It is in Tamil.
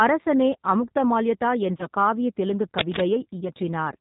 அரசனே அமுக்தமால்யதா என்ற காவிய தெலுங்குக் கவிதையை இயற்றினார்.